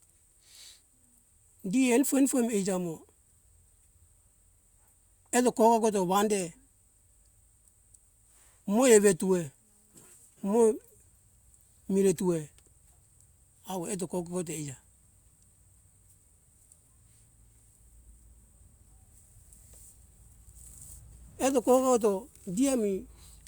gi enifo enifo mi eija mo eto kogogoto wande mo evetue mo miretue awo eto kogoto eija eto kogoto di ami